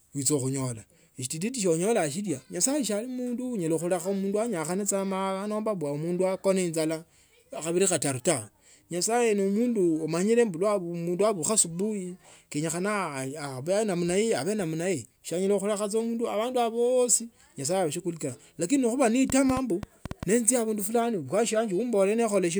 khunyola. shititi shio onyola shila nyasaye sa ali omundu wo onyalakho mundu anyakhane ao ama mbu mundu akone injala khabili khatanu tawe. nyasaye no omundu omanyile imbu mundu naabukha asubuhi kenya khana abe namna nii abe namea hii shianyala khulikha omundu abandu bani basi nyasaye yashughulika lakini noba ne etama mbu nenjia abundu fulani yes anje nabolile nekhole shindu